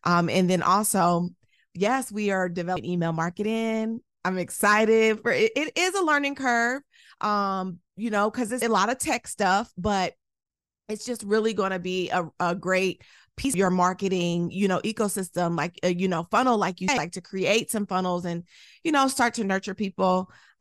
Um, and then also, yes, we are developing email marketing. I'm excited for it. It is a learning curve. Um, you know, because it's a lot of tech stuff, but it's just really going to be a, a great piece marketing you know ecosystem like uh, you know funnel like you like to create some funnels and you know start to nurture people